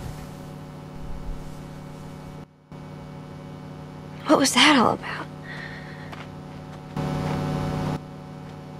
What was that all about?